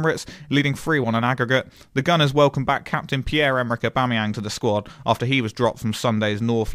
Emirates, leading 3 1 on aggregate. The Gunners welcome back captain Pierre Emerick Aubameyang to the squad after he was dropped from Sunday's North